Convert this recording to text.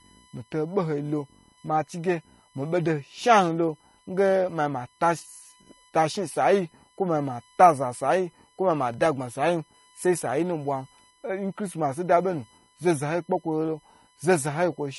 mi to bho hoi lo machi inge ma zhin ma ta shin in sa yi yin ko ma zhi ma da gbmo in sa yi yin sai sa yinu bwa hn, in christmas dabo nu zoho zoho yi kpokwo yelo zoho zoho yi kwoi shi